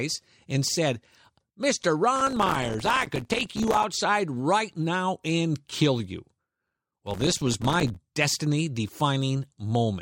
and said, Mr. Ron Myers, I could take you outside right now and kill you. Well, this was my destiny defining moment.